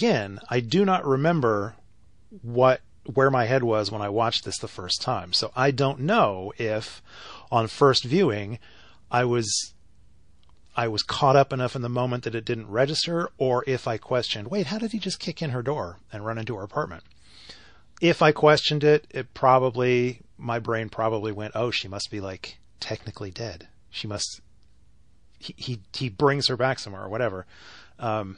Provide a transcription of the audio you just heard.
again, I do not remember what where my head was when I watched this the first time. So I don't know if on first viewing I was I was caught up enough in the moment that it didn't register or if I questioned, "Wait, how did he just kick in her door and run into her apartment?" If I questioned it, it probably my brain probably went, "Oh, she must be like technically dead. She must he he, he brings her back somewhere or whatever." Um